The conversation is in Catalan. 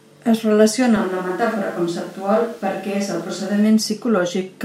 Es relaciona amb la metàfora conceptual perquè és el procediment psicològic